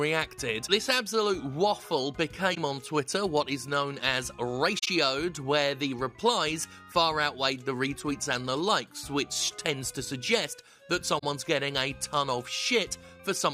reacted. This absolute waffle became on Twitter what is known as ratioed, where the replies far outweighed the retweets and the likes, which tends to suggest that someone's getting a ton of shit for